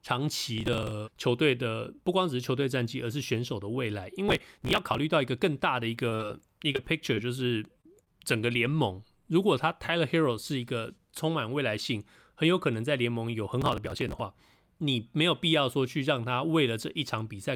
长期的球队的不光只是球队战绩，而是选手的未来。因为你要考虑到一个更大的一个一个 picture，就是整个联盟。如果他 Tyler Hero 是一个充满未来性，很有可能在联盟有很好的表现的话，你没有必要说去让他为了这一场比赛，